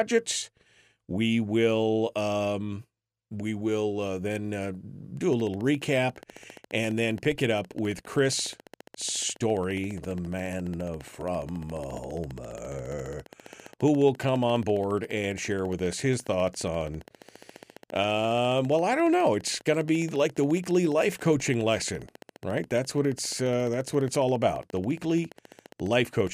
Budgets, we will um, we will uh, then uh, do a little recap and then pick it up with Chris Story, the man from Homer, who will come on board and share with us his thoughts on. Um, well, I don't know. It's going to be like the weekly life coaching lesson, right? That's what it's uh, that's what it's all about. The weekly life coaching